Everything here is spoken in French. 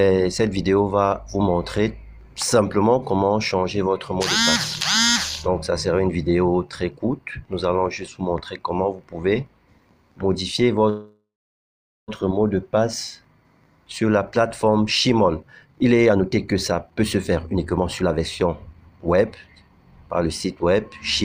cette vidéo va vous montrer simplement comment changer votre mot de passe. Donc, ça sera une vidéo très courte. Nous allons juste vous montrer comment vous pouvez modifier votre mot de passe sur la plateforme Shimon. Il est à noter que ça peut se faire uniquement sur la version web, par le site web